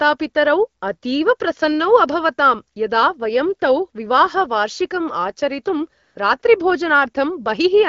मातापितरौ अतीव प्रसन्नौ अभवतां यदा वयं तौ विवाहवार्षिकम् आचरितुम् रात्रिभोजनार्थं बहिः